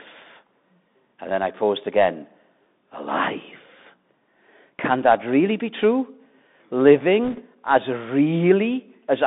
And then I paused again. Alive. Can that really be true? Living as really as